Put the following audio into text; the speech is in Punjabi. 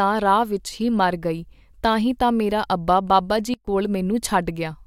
ਤਾਂ ਰਾਹ ਵਿੱਚ ਹੀ ਮਰ ਗਈ ਤਾਂ ਹੀ ਤਾਂ ਮੇਰਾ ਅੱਬਾ ਬਾਬਾ ਜੀ ਕੋਲ ਮੈਨੂੰ ਛੱਡ ਗਿਆ .